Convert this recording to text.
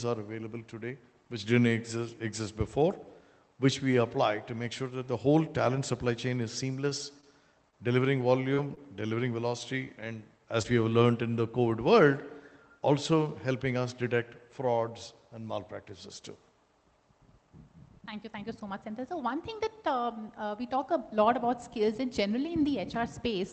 are available today which didn't exist, exist before, which we apply to make sure that the whole talent supply chain is seamless, delivering volume, delivering velocity, and as we have learned in the COVID world, also helping us detect frauds and malpractices too. Thank you, thank you so much, Senthil. So one thing that um, uh, we talk a lot about skills and generally in the HR space